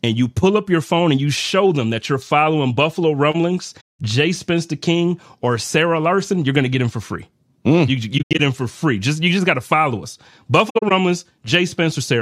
and you pull up your phone and you show them that you're following Buffalo Rumblings, Jay Spencer King, or Sarah Larson, you're going to get them for free. Mm. You, you get in for free. Just you just got to follow us. Buffalo Rumblings, Jay Spencer, Sarah.